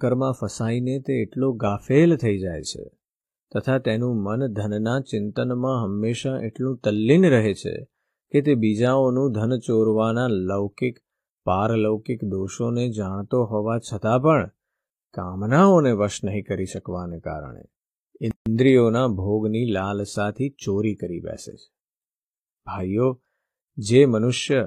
ચક્કરમાં ફસાઈને તે એટલો ગાફેલ થઈ જાય છે તથા તેનું મન ધનના ચિંતનમાં હંમેશા એટલું તલ્લીન રહે છે કે તે બીજાઓનું ધન ચોરવાના લૌકિક પારલૌકિક દોષોને જાણતો હોવા છતાં પણ કામનાઓને વશ નહીં કરી શકવાને કારણે ઇન્દ્રિયોના ભોગની લાલસાથી ચોરી કરી બેસે છે ભાઈઓ જે મનુષ્ય